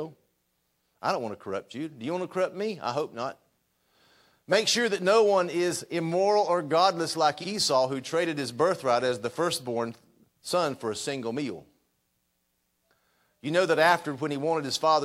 I don't want to corrupt you. Do you want to corrupt me? I hope not. Make sure that no one is immoral or godless like Esau, who traded his birthright as the firstborn son for a single meal. You know that after, when he wanted his father's